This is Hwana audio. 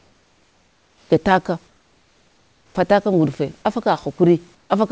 Gyitagataka, vataka nguɗfe, afakagh hakuri afakah